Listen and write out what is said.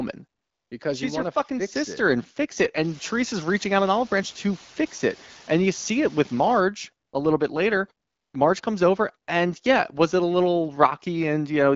woman? Because she's you your fucking sister it. and fix it. And Teresa's reaching out an olive branch to fix it. And you see it with Marge a little bit later. Marge comes over and yeah, was it a little rocky and you know